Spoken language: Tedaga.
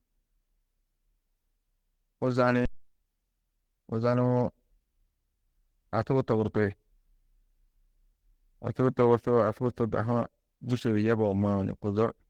huzaniĩ, huzanuwo asubu togurki, asubu togurkoo, asubu to dahu-ã gûrso du yebuũ mau ni kuzo